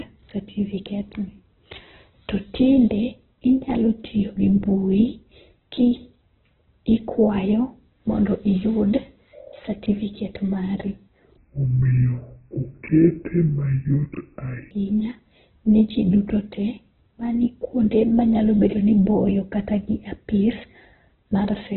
satifiket ni. To tinde inyalo tiyo gi mbui ki ikwayo mondo mi iyud satifiket mari. Omiyo okete mayot ahinya ni ji duto te ma nikuonde ma nya bedo ni boyo kata gi apis mar